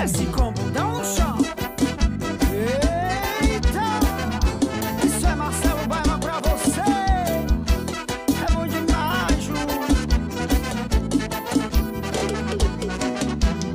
desce com